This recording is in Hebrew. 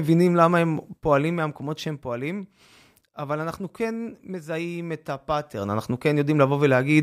מבינים למה הם פועלים מהמקומות שהם פועלים. אבל אנחנו כן מזהים את הפאטרן, אנחנו כן יודעים לבוא ולהגיד